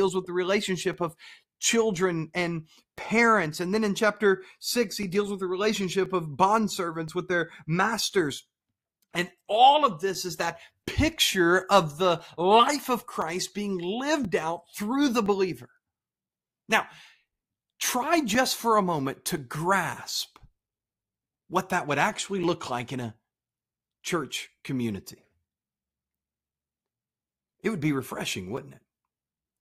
deals with the relationship of children and parents. And then in chapter six, he deals with the relationship of bondservants with their masters. And all of this is that picture of the life of Christ being lived out through the believer. Now, try just for a moment to grasp what that would actually look like in a church community. It would be refreshing, wouldn't it?